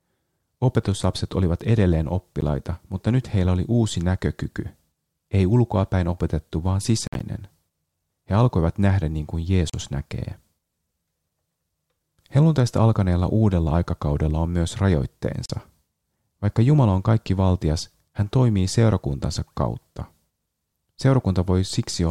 Opetuslapset olivat edelleen oppilaita, mutta nyt heillä oli uusi näkökyky. Ei ulkoapäin opetettu, vaan sisäinen. He alkoivat nähdä niin kuin Jeesus näkee. Helluntaista alkaneella uudella aikakaudella on myös rajoitteensa. Vaikka Jumala on kaikki valtias, hän toimii seurakuntansa kautta. Seurakunta voi siksi